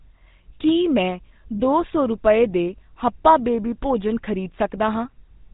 ਕੀ ਮੈਂ ਦੋ ਸੌ ਰੁਪਏ ਦੇ ਹੱਪਾ ਬੇਬੀ ਭੋਜਨ ਖਰੀਦ ਸਕਦਾ ਹਾਂ?